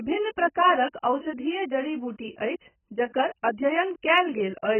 विभिन्न प्रकारक औषधीय जड़ी बूटी अछि, जकर अध्ययन कयल गेल